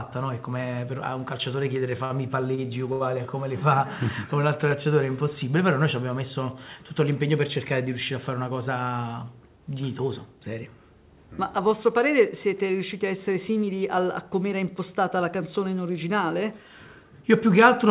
no? È come per, a un calciatore chiedere fammi i palleggi uguali a come li fa come un altro calciatore, è impossibile, però noi ci abbiamo messo tutto l'impegno per cercare di riuscire a fare una cosa dignitosa, seria. Ma a vostro parere siete riusciti a essere simili al, a era impostata la canzone in originale? Io più che altro